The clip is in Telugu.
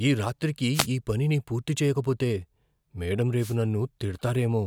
ఈ రాత్రికి ఈ పనిని పూర్తి చేయకపోతే, మేడమ్ రేపు నన్ను తిడతారేమో.